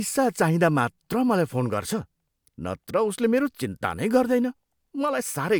पैसा चाहिँदा मात्र मलाई फोन गर्छ नत्र उसले मेरो चिन्ता नै गर्दैन, मलाई साह्रै